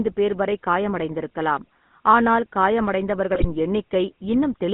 பேர் வரை காயமடைந்திருக்கலாம். ஆனால், காயமடைந்தவர்களின் எண்ணிக்கை இன்னும்